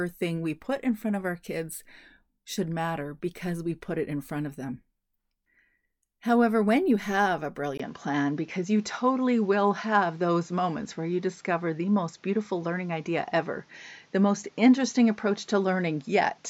thing we put in front of our kids should matter because we put it in front of them. However, when you have a brilliant plan, because you totally will have those moments where you discover the most beautiful learning idea ever, the most interesting approach to learning yet,